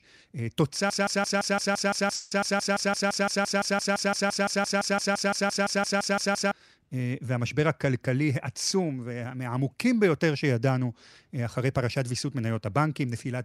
אה, תוצר והמשבר הכלכלי העצום ומהעמוקים ביותר שידענו אחרי פרשת ויסות מניות הבנקים, נפילת